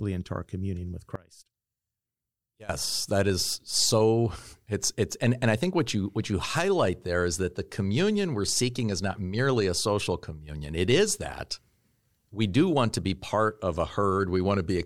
into our communion with Christ. Yes, that is so it's it's and, and I think what you what you highlight there is that the communion we're seeking is not merely a social communion. It is that, we do want to be part of a herd. We want to be